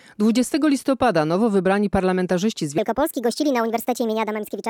20 listopada nowo wybrani parlamentarzyści z Wielkopolski gościli na Uniwersytecie im. Adama Mickiewicza